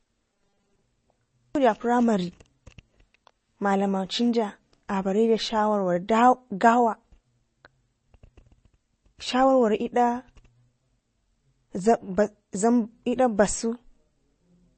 tun ja Primary malamancinja a bariwa shawarwari gawa shawarwari ida basu